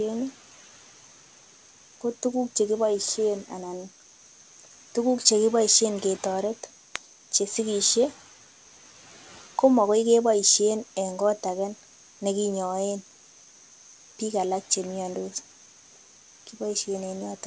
ko tuguk che kiboisien ketoret che sigisie komagoi keboishen en kot age nekinyoen biik alak che miandos, kiboishen en yoto